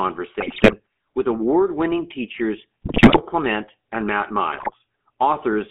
conversation with award winning teachers Joe Clement and Matt Miles, authors